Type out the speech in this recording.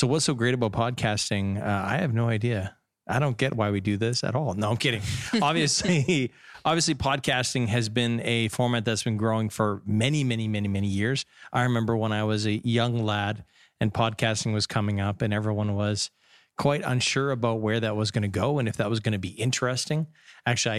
what's so great about podcasting? Uh, I have no idea. I don't get why we do this at all. No, I'm kidding. obviously, obviously, podcasting has been a format that's been growing for many, many, many, many years. I remember when I was a young lad and podcasting was coming up, and everyone was quite unsure about where that was going to go and if that was going to be interesting. Actually, I